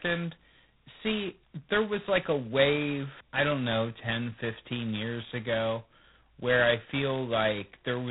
second See, there was like a wave, I don't know, 10, 15 years ago, where I feel like there